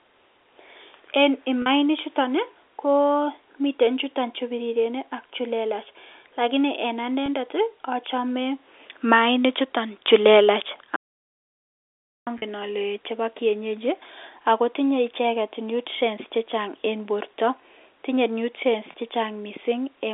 En imaainichuton ii koo miten chuton chubiriren ii ak chu lelach lakini en anendet ochome chuton chu lelach koongen ole chebo kienyeji akotinye icheget nutrients chechang en borto, tinye nutrients chechang misink en